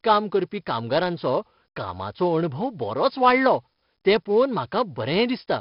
काम करपी कामगारांचो कामाचो अणभव बरोच वाडलो ते पळोवन म्हाका बरें दिसता.